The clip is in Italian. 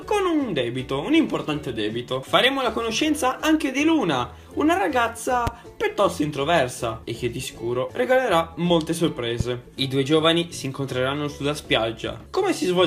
con un debito, un importante debito. Faremo la conoscenza anche di Luna, una ragazza piuttosto introversa e che di sicuro regalerà molte sorprese. I due giovani si incontreranno sulla spiaggia. Come si